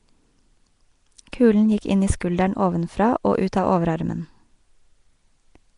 Kulen gikk inn i skulderen ovenfra og ut av overarmen.